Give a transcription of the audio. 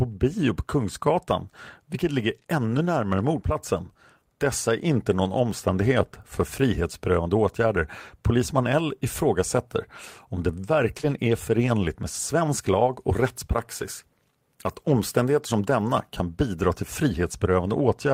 bio på Kungsgatan, vilket ligger ännu närmare mordplatsen. Dessa är inte någon omständighet för frihetsberövande åtgärder. Polisman L ifrågasätter om det verkligen är förenligt med svensk lag och rättspraxis att omständigheter som denna kan bidra till frihetsberövande åtgärder